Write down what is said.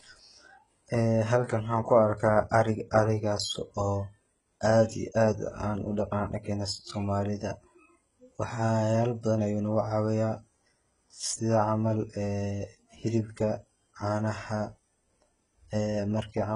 Ee halkan waxaan ku arka ariga arigas oo aad iyo aad aan u dhaqano dhankena soomalida waxyaala badan ayu nagu caawiya sida camal ee hilibka caanaha ee marki